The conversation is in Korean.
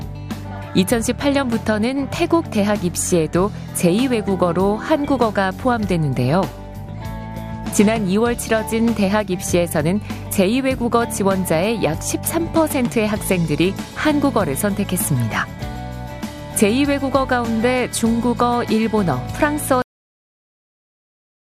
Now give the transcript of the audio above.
2018년부터는 태국 대학 입시에도 제2외국어로 한국어가 포함되는데요. 지난 2월 치러진 대학 입시에서는 제2외국어 지원자의 약 13%의 학생들이 한국어를 선택했습니다. 제2외국어 가운데 중국어, 일본어, 프랑스어